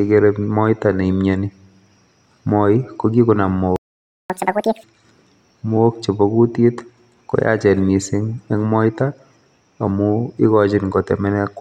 kegere moita nemioni, moi kokikonaam mook chebo kuutit. Mook chebo kuutit koyache. missing en moita, amun ikochin kotemenen